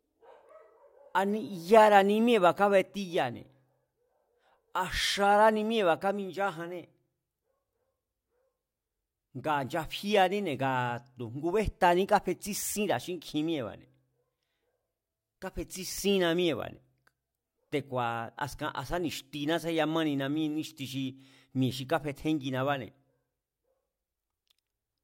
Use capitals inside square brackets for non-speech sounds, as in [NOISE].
[NOISE] aníyara̱ ni míée̱ba̱ kábetíyane̱, a xaráni míée̱ba̱ kamincha ájaanné, ngaa̱ nchafíne̱, ngaa̱ tu̱ ngubéjtaní kafetsísínra̱ xínkjin míée̱ba̱ne̱, káfetsísínna míée-ba̱ne̱, te̱ku̱a̱ askan sá ni̱stiná sá ya mániná míe ndi níxti mi̱e̱ xi káfetjénginabáne̱,